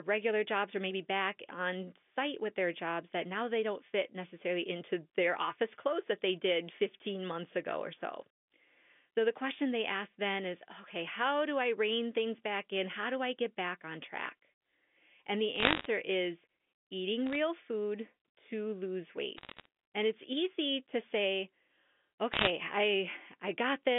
regular jobs or maybe back on site with their jobs that now they don't fit necessarily into their office clothes that they did 15 months ago or so. So the question they ask then is okay, how do I rein things back in? How do I get back on track? And the answer is eating real food to lose weight. And it's easy to say, okay, I I got